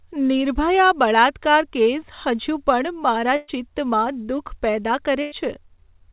નિર્ભયા બળાત્કાર કેસ હજુ પણ મારા ચિત્તમાં દુઃખ પેદા કરે છે.